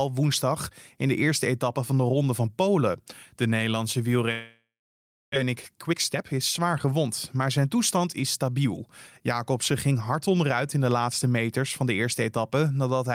woensdag in de eerste etappe van de Ronde van Polen. De Nederlandse wielrenner Quick Quickstep is zwaar gewond, maar zijn toestand is stabiel. Jacobsen ging hard onderuit in de laatste meters van de eerste etappe nadat